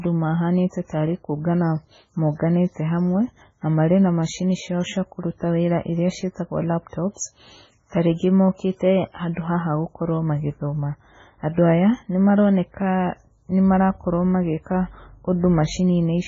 andũ mahanĩte tarĩ kũũngana monganĩte hamwe, na marĩ na macini ciao cia kũruta wĩra iria ciĩtagwo laptops, ta rĩngĩ mokĩte handũ haha gũkorwo magĩthoma. Andũ aya nĩ maroneka nĩ marakorwo magĩka ũndũ macini-inĩ